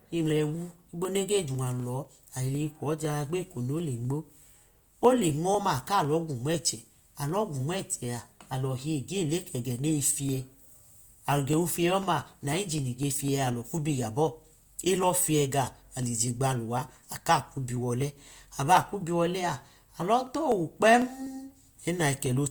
mnlẹwu higbo nege junwalu lọ, aleyi kwọ ja gbeko nole nmo, ole nmo ọma aka lọ gwu nmẹchẹ, alọ gwu nmẹchẹa alọ hegeyi le keje neyi fiye, ẹgofiyẹ ọma nayi enjini gefijẹ a, alọ kwu bi gabọ elọfiyẹ ga alije gba luwa akwu biwọle, aba lwu biwole a, alọ towu kpem ẹ nayi kẹla